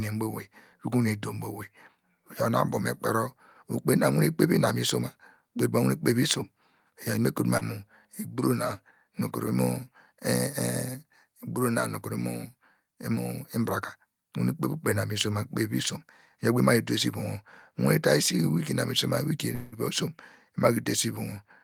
nu abo owey nu uwane doo mu abo owey iyor nu me abo me kperi wor ukpe mu wane uwane kpev isom iyor inu kotu mam mu ogburo na nu kuru imo enh ogburo nu imo nbraka nu ukpev nu ukpev misoma ukpev nu ukpe vivi isom iyor kpe imaki duwe ivom wor mu wane mu ta esi wiki na misoma wiki vivi vivi isom imaki dese ivom wor